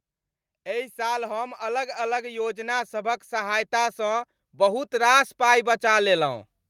एहि साल हम अलग अलग योजना सभक सहायतासँ बहुत रास पाइ बचा लेलहुँ।